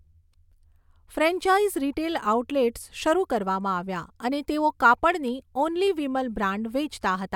franchise retail outlets શરૂ કરવામાં આવ્યા અને તેઓ કાપડની 'ઓનલી વિમલ' બ્રાન્ડ વેચતા